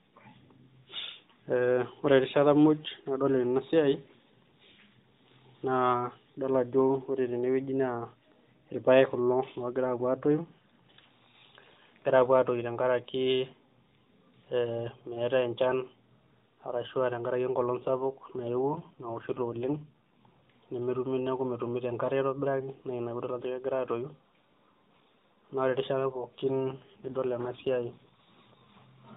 Ore erishata muj nadol ena siai naa adol ajo irpaek kulo ogira apuo atoyu, egira apuo atoyu tenkaraki meetae enchan arashu tenkaraki enkolong sapuk nayeuo naoshito oleng, neeku metumito enkare aitobiraki naa ina pee idolita ajo egira atoyu naa ore erishata pookin nidol ena siai